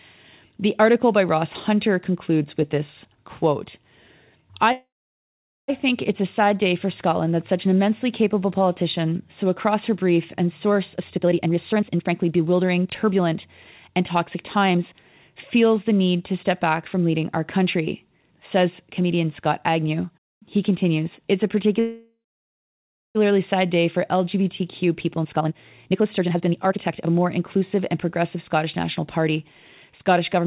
The article by Ross Hunter concludes with this quote I think it's a sad day for Scotland that such an immensely capable politician, so across her brief and source of stability and reassurance in frankly bewildering, turbulent, and toxic times, feels the need to step back from leading our country, says comedian Scott Agnew. He continues It's a particularly sad day for LGBTQ people in Scotland. Nicola Sturgeon has been the architect of a more inclusive and progressive Scottish National Party, Scottish government,